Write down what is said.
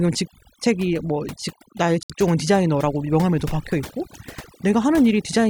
직, 책이 뭐 직, 나의 직종은 디자이너라고 명함에도 박혀 있고 내가 하는 일이 디자인이